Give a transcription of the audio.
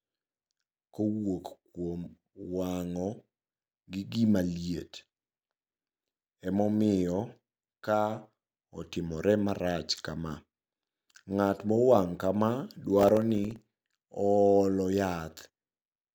kowuok kuom wang'o gi gima liet, emomiyo ka otimore marach kama. Ng'at mowang' kama dwaroni oolo yath